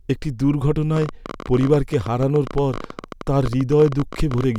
একটি দুর্ঘটনায় পরিবারকে হারানোর পর তাঁর হৃদয় দুঃখে ভরে